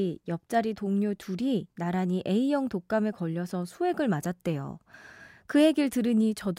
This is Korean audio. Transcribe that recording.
옆자리 동료 둘이 나란히 A형 독감에 걸려서 수액을 맞았대요. 그 얘기를 들으니 저도